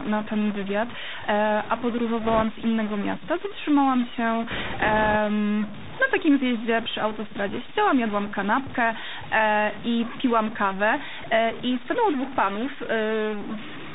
na ten wywiad, e, a podróżowałam z innego miasta, zatrzymałam się... E, na takim zjeździe przy autostradzie siedziałam, jadłam kanapkę e, i piłam kawę e, i stanęło dwóch panów. Y,